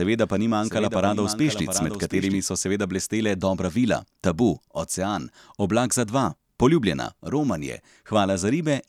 Seveda pa ni manjkala parada uspešnic, med katerimi so seveda blestele Dobra vila, Tabu, Ocean, Oblak za dva, Poljubljena, Romanje, Hvala za ribe